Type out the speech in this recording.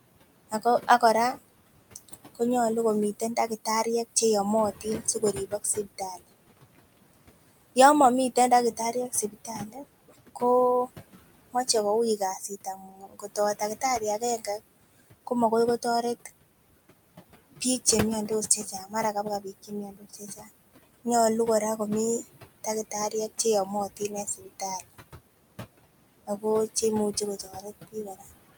Ako ak kora konyolu komiten cheyomotin sikoribok sipitali. Yon momiten takitariek sipitali komoche koui kasit amun kot owe takitari agenge komakoi kotoret biik chemiondos chechang mara kabwa biik chemiondos chechang mara kabwa biik che miondos chechang nyolu kora komii takitariek cheyomotin en sipitali ako cheimuchi kotoret biik kora.